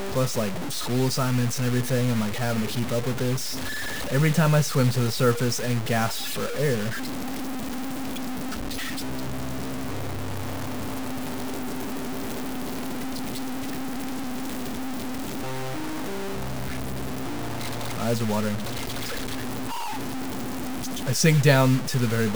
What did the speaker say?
Plus, like school assignments and everything, and like having to keep up with this every time I swim to the surface and gasp for air. My eyes are watering. I sink down to the very